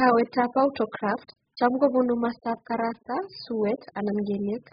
Kawet ap Autograft cham ko ponu mastap karasta, suwet , anan kelyek.